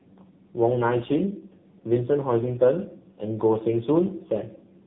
Wong Nai Chin Vincent Hoisington and Goh Heng Soon Sam